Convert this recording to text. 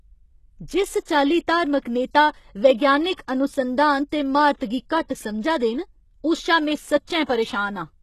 जिस चाल्ली धार्मिक नेता वैज्ञानिक अनुसंधान ते म्हारत गी घट्ट समझा दे न, उस शा में सच्चैं परेशान आं।